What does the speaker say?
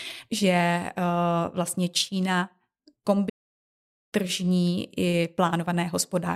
že uh, vlastně Čína kombinuje tržní i plánované